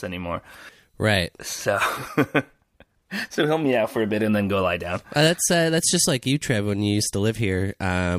anymore?" Right. So. so help me out for a bit and then go lie down. Uh, that's uh, that's just like you, Trev, when you used to live here. Um,